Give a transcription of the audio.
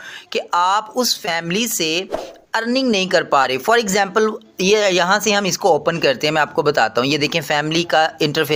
कि आप उस फैमिली से अर्निंग नहीं कर पा रहे फॉर एग्ज़ाम्पल ये यहाँ से हम इसको ओपन करते हैं मैं आपको बताता हूँ ये देखें फैमिली का इंटरफेस